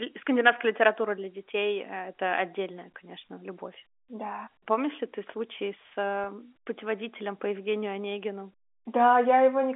скандинавская литература для детей — это отдельная, конечно, любовь. Да. Помнишь ли ты случай с путеводителем по Евгению Онегину? Да, я его